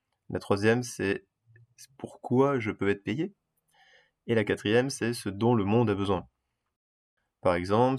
La troisième, c'est pourquoi je peux être payé. Et la quatrième, c'est ce dont le monde a besoin. Par exemple,